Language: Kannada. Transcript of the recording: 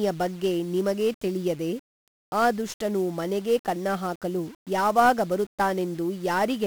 ಬಗ್ಗೇ ನಿಮಗೇ ತಿಳಿಯದೇ ಆ ದುಷ್ಟನು ಮನೆಗೇ ಕನ್ನಹಾಕಲು ಯಾವಾಗ ಬರುತ್ತಾನೆಂದು ಯಾರಿಗೇ